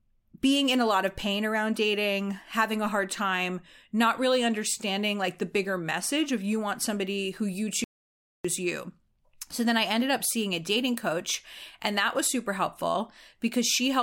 being in a lot of pain around dating, having a hard time, not really understanding like the bigger message of you want somebody who you choose choose you. So then I ended up seeing a dating coach, and that was super helpful because she helped